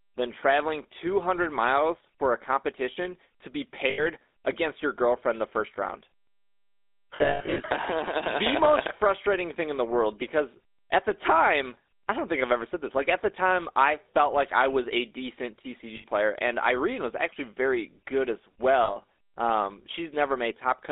than traveling 200 miles for a competition to be paired against your girlfriend the first round that is the most frustrating thing in the world because at the time, I don't think I've ever said this. Like at the time, I felt like I was a decent TCG player, and Irene was actually very good as well. Um, she's never made top